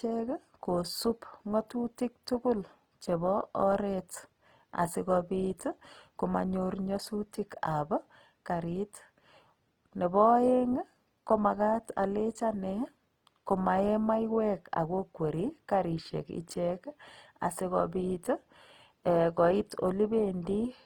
ichek kosub ngatutik tugul chebo oret asigobiit komanyor nyasutik ab karit nebo aeng komagat alenchi motkoe maiwek kokwer karisiek ichek asigobiit koiit olegibendi